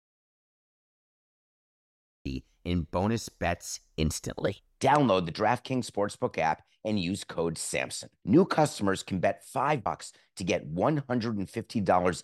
in bonus bets instantly. Download the DraftKings Sportsbook app and use code SAMSON. New customers can bet 5 bucks to get $150